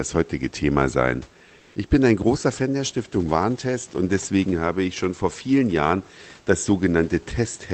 das heutige Thema sein. Ich bin ein großer Fan der Stiftung Warntest und deswegen habe ich schon vor vielen Jahren das sogenannte Testheft